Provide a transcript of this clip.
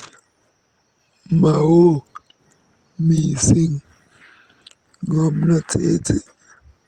Maoo mising ng'omnotet